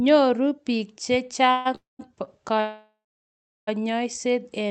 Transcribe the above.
nyoru biik che chang kanyoiset eng